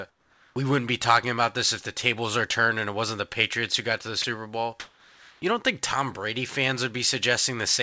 we wouldn't be talking about this if the tables are turned and it wasn't the Patriots who got to the Super Bowl. You don't think Tom Brady fans would be suggesting the